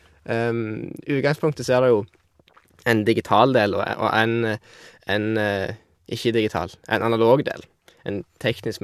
Utgangspunktet så er der jo en digital del og e og en en ikke-digital, en analog del, en teknisk-mekanisk